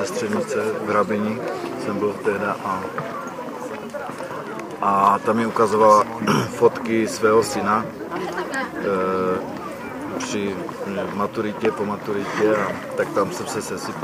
sestřenice v Rabini, jsem byl teda a, a tam mi ukazovala fotky svého syna, eh, při eh, maturitě, po maturitě, a tak tam jsem se sesypal